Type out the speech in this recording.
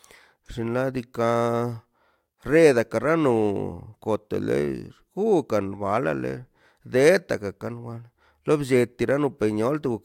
tu ber